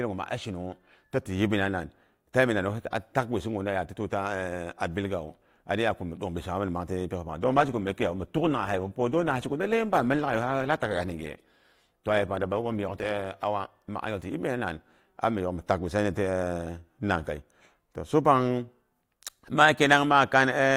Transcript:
gu ma'a shinunghu. Dong nang pang shiki ma bi pen mu tuk nanghahe mi punt dong nang pang hi sheko in ba min laghai hi lak tak keiga ni ghe. To daga yepang da baba ghom yok auwa man ai ti yipmina nan, am yok mi tak gwisi pangha ni nangkci. Toh suk pang ma kena kame